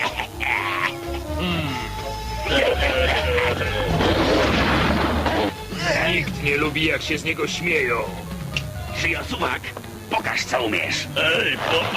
Nikt nie lubi, jak się z niego śmieją. Czy suwak? Pokaż, co umiesz. Ej,